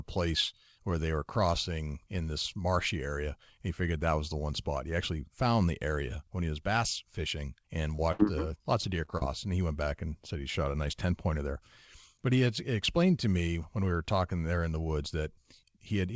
a place where they were crossing in this marshy area. He figured that was the one spot. He actually found the area when he was bass fishing and watched mm-hmm. uh, lots of deer cross. And he went back and said he shot a nice 10 pointer there. But he had explained to me when we were talking there in the woods that he had he